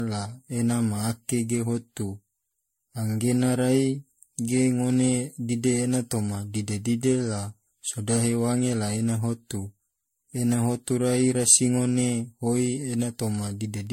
la ena ma ake ge hotu, anggena rai ge ngone dide ena toma dide-dide la sodahe wange la ena hotu, ena hotu rai rasi ngone hoi ena toma dide-dide